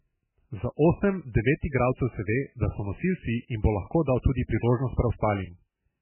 Za osem, devet igralcev se ve, da so nosilci in bo lahko dal tudi priložnost preostalim.